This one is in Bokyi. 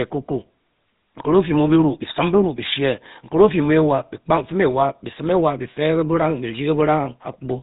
cocoa nkere o'fyi mu'byiru byi-sinu byuru byi shee nkere ofyi mu ewa. byisim ewa byi fe ke a'kpu,